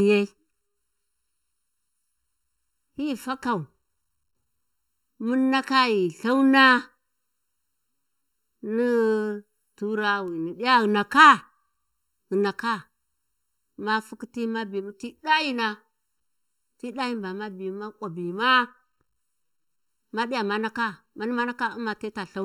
hyi fakau mun ndaka ghi lthauna ni'i Turawawini ghi ɗaya ghi ndaka, ghi ndaka, ma fukkhiti ma bimu ti ɗayina ti ɗayın bama bima ƙwabima, ma ɗi ya ma ndaka, ma-ndaka u'ma teta Lthaunu,